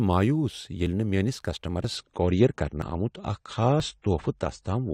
مایوس ییٚلہ نہٕ میٲنس کسٹمرس کوریر کرنہٕ آمت اکھ خاص تحفہٕ تس تام